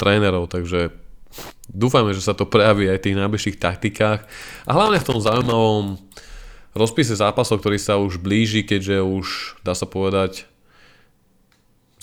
trénerov, takže dúfame, že sa to prejaví aj v tých najbližších taktikách a hlavne v tom zaujímavom rozpise zápasov, ktorý sa už blíži, keďže už dá sa povedať